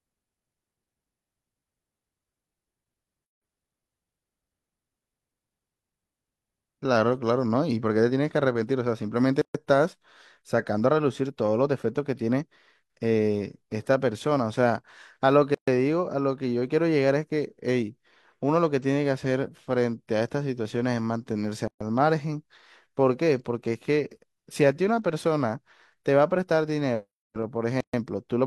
Claro, claro, ¿no? ¿Y por qué te tienes que arrepentir? O sea, simplemente estás sacando a relucir todos los defectos que tiene eh, esta persona. O sea, a lo que digo, a lo que yo quiero llegar es que, hey, uno lo que tiene que hacer frente a estas situaciones es mantenerse al margen. ¿Por qué? Porque es que si a ti una persona te va a prestar dinero, por ejemplo, tú lo